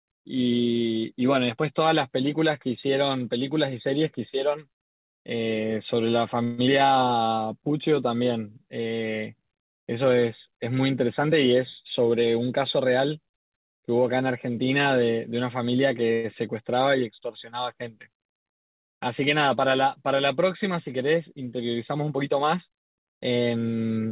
y, y bueno, después todas las películas que hicieron, películas y series que hicieron Eh, sobre la familia Puccio también. Eh, eso es, es muy interesante y es sobre un caso real que hubo acá en Argentina de, de una familia que secuestraba y extorsionaba gente. Así que nada, para la, para la próxima, si querés, interiorizamos un poquito más en,